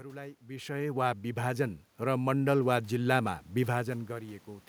विषय वा विभाजन र मण्डल वा जिल्लामा विभाजन गरिएको